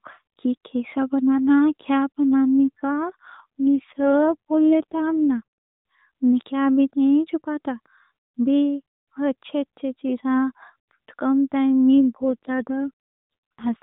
کیسا بنانا، کیا بنانے کا؛ انہی سب بول لیتا، ہمنا انہی کیا بھی نئیں چھپاتا بھی۔ اچھے اچھے چیزاں کم ٹائم میں بہت زیادہ